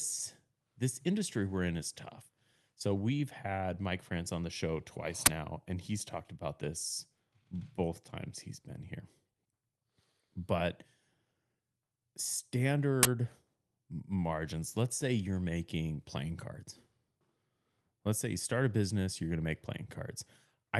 this this industry we're in is tough. So we've had Mike France on the show twice now, and he's talked about this both times he's been here. But standard margins. Let's say you're making playing cards. Let's say you start a business, you're going to make playing cards. I